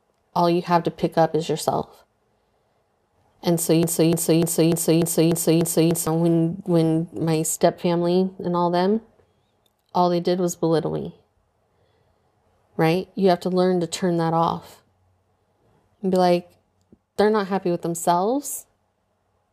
all you have to pick up is yourself and so you know when when my step family and all them all they did was belittle me right? You have to learn to turn that off and be like, they're not happy with themselves.